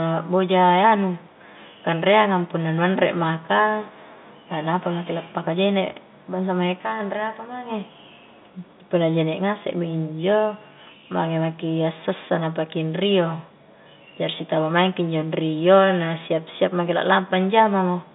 a boja anu, kanreangang punna nu anre maka, nampa maki lapaka jene' bangsa mae kanre apa mange, punna jene ngasemi injo mange maki assassa, nampa ki anrio, jari sitaba maeng ki injo anrio na ki siap-siap maki lampa anjama mo.